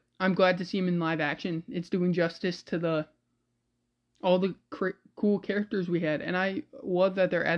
I'm glad to see them in live action. It's doing justice to the all the cr- cool characters we had, and I love that they're